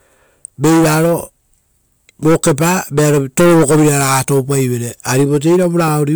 vei varo